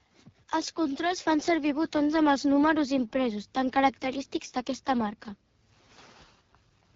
Els controls fan servir botons amb els números impresos, tan característics d'aquesta marca.